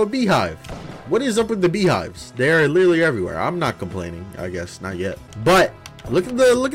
a beehive. What is up with the beehives? They are literally everywhere. I'm not complaining, I guess, not yet. But Look at the look